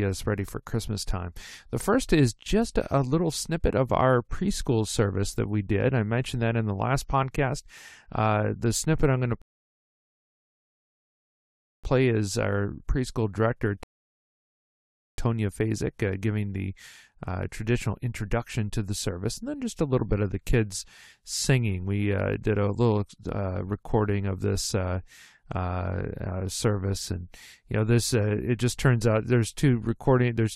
get us ready for Christmas time. The first is just a little snippet of our preschool service that we did. I mentioned that in the last podcast. Uh, the snippet I'm going to play is our preschool director, Tonya Fazik, uh, giving the uh, traditional introduction to the service, and then just a little bit of the kids singing. We uh, did a little uh, recording of this uh, uh, uh, service, and you know, this it just turns out there's two recording, there's